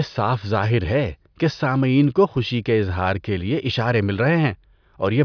صاف ظاہر ہے کہ سامعین کو خوشی کے اظہار کے لیے اشارے مل رہے ہیں اور یہ